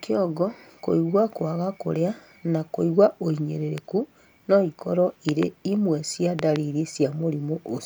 kĩongo, kũigwa kwaga kũrĩa, na kũigua ũhinyĩrĩrĩku no ikorũo irĩ imwe cia ndariri cia mũrimũ